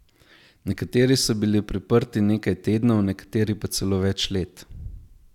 Nekateri so bili priprti nekaj tednov, nekateri pa celo več let.